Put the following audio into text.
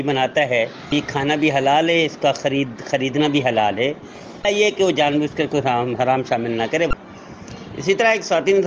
बनाता है ये खाना भी हलाल है इसका ख़रीद ख़रीदना भी हलाल है ये कि वो कर कोई हराम हराम शामिल ना करे खाना इसी तरह एक साथी ने